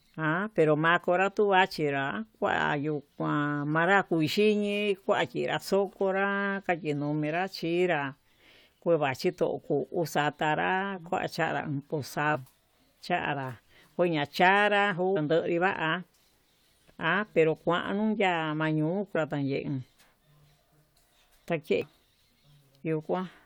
an pero makonra atuu achinrá kuan yuu kuan manrá kuxhii, ñii kuxhinrá xokonrá kayeyumenrá xhinrá kuu vaxhitoko uxa'a tanrá kuaxanra uxanra chanra kuña'a chanrá, uu kandoi va'a ha pero kuanuu ya'a mañuu ñuu konra yandee kacheka yuu kuán.